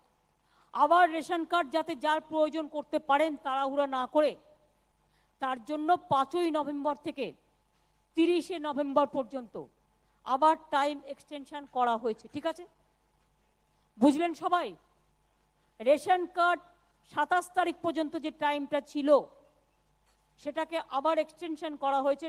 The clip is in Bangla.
আবার রেশন কার্ড যাতে যার প্রয়োজন করতে পারেন তাড়াহুড়া না করে তার জন্য পাঁচই নভেম্বর থেকে তিরিশে নভেম্বর পর্যন্ত আবার টাইম এক্সটেনশন করা হয়েছে ঠিক আছে বুঝলেন সবাই রেশন কার্ড সাতাশ তারিখ পর্যন্ত যে টাইমটা ছিল সেটাকে আবার এক্সটেনশন করা হয়েছে